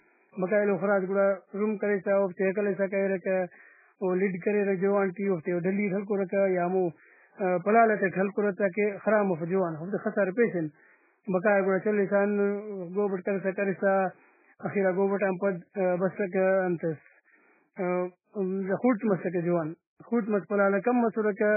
بقایا ایلو خراس گڑا رُم کرسا اوفتے ہکلسا کریرکہ او لِڈ کریرہ جوہان ٹی اوفتے او ڈلی اٹ ہلکرکہ یا ہمو پلالاتیٹ ہلکرہ تا کہ خراب مف جوہان اوفتے خسارہ پیشن بقایا گڑا چلسا ہندن گوبٹ کرسا کرسا آخیرا گوبٹان پد بسکہ انتس دا خوڑت مسکہ جوہان خوڑت مس پلالاک کم مسرکہ